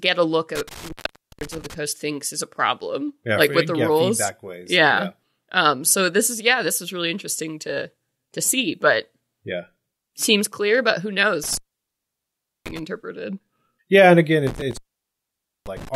get a look at Coast thinks is a problem, yeah, like for, with the yeah, rules. Ways, yeah. yeah. Um. So this is yeah, this was really interesting to to see, but yeah, seems clear, but who knows? interpreted? Yeah, and again,